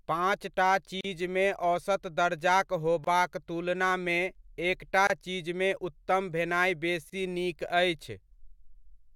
पाँचटा चीजमे औसत दरजाक होबाक तुलनामे एकटा चीजमे उत्तम भेनाइ बेसी नीक अछि।